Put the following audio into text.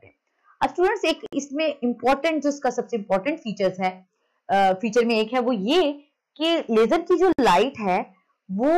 हैं अब स्टूडेंट्स एक इसमें इंपॉर्टेंट जो इसका सबसे इंपॉर्टेंट फीचर्स है फीचर में एक है वो ये कि लेजर की जो लाइट है वो